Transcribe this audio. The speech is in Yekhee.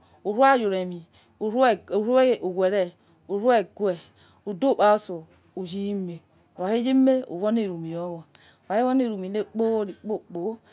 oromi, urowele urun egure udu kpa uso utine ukhage time uwole erumi yowo ukhaghe wole laimi le kpo likpo kpo